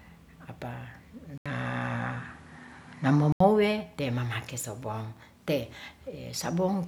na- nanmomowe te mamake sabong sabong